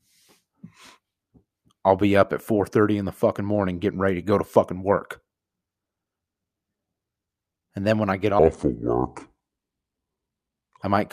I'll be up at 4:30 in the fucking morning getting ready to go to fucking work. And then when I get off of work, I might